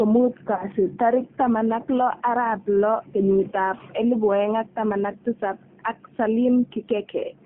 komut kasi 16.06.2017 ak Salim Kikeke